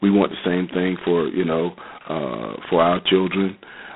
We want the same thing for you know uh, for our children,